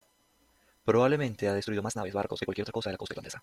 Probablemente ha destruido más naves barcos que cualquier otra cosa de la costa irlandesa.